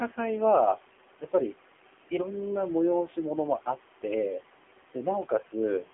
化祭は、やっぱり、いろんな催し物もあって、で、なおかつ、